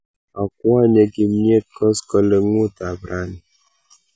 Akwonye kimnyet koskoling'ut ap raini